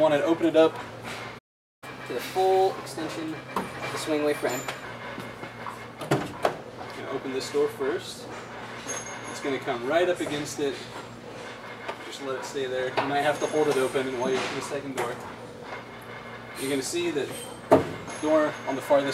want to open it up to the full extension of the swing away frame. Going to open this door first. It's going to come right up against it. Just let it stay there. You might have to hold it open while you're in the second door. You're going to see that door on the farthest